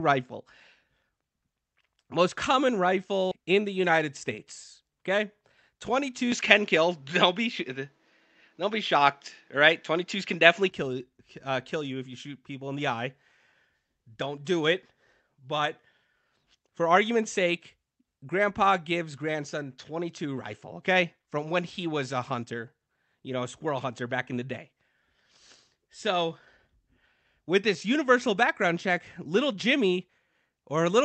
rifle. Most common rifle in the United States. Okay? 22s can kill. Don't be don't be shocked, all right? 22s can definitely kill uh, kill you if you shoot people in the eye. Don't do it. But for argument's sake, grandpa gives grandson 22 rifle, okay? From when he was a hunter, you know, a squirrel hunter back in the day. So, with this universal background check, little Jimmy or little